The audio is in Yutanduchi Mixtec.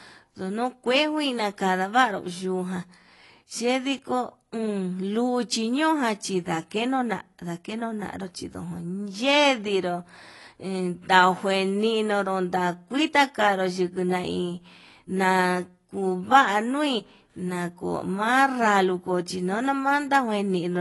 ndunuu kue njuina, kandavaru yuu ján yediko uun luchi ñuun ndachinda kenuna ndachida kenona yindon yendiro najuen ninoro ndakuita ka'anro yukuu nain nakuva nui nakumara nakuchinuna manda njuinoro